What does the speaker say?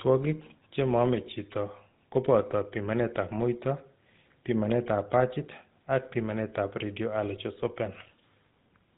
amitwogik che moome chito ko boto pimanetab muito, pimanetab pachit ak pimanetab Radioallergosorbent .